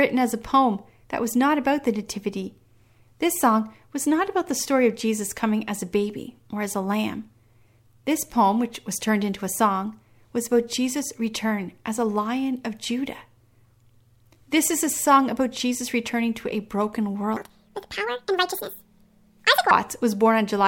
written as a poem that was not about the Nativity. This song was not about the story of Jesus coming as a baby or as a lamb. This poem, which was turned into a song, was about Jesus' return as a lion of Judah. This is a song about Jesus returning to a broken world with power and righteousness. Isaac Watts was born on July